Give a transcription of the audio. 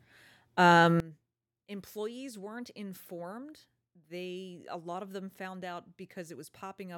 Um, employees weren't informed they a lot of them found out because it was popping